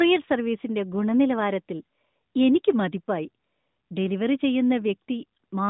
Courier സര്‍വീസിന്‍റെ ഗുണനിലവാരത്തിൽ എനിക്ക് മതിപ്പായി. ഡെലിവറി ചെയ്യുന്ന വ്യക്തി